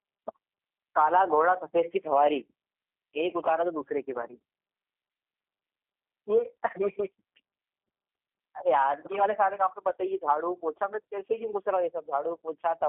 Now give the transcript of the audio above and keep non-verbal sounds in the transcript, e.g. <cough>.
काला घोड़ा सफेद की सवारी एक उतारा तो दूसरे की बारी ये <laughs> अरे यार ये वाले सारे काम तो पता ही है, झाड़ू पोछा मैं तेरे से क्यों पूछ रहा हूँ ये सब झाड़ू पोछा